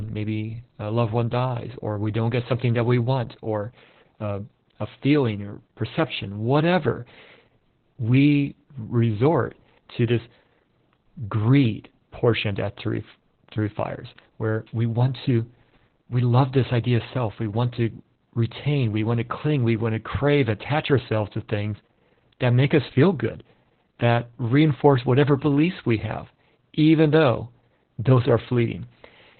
maybe a loved one dies or we don't get something that we want or uh, a feeling or perception, whatever. We resort to this greed portion of that three, three fires where we want to, we love this idea of self. We want to retain, we want to cling, we want to crave, attach ourselves to things that make us feel good, that reinforce whatever beliefs we have, even though those are fleeting.